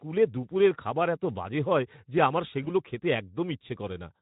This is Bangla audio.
স্কুলে দুপুরের খাবার এত বাজে হয় যে আমার সেগুলো খেতে একদম ইচ্ছে করে না।